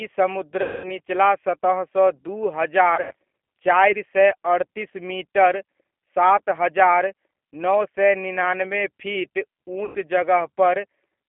समुद्रक निचला सतहसँ दू हजार, चारि सए अड़तीस मीटर, सात हजार, नओ सए निनानबे फीट उँच जगहपर,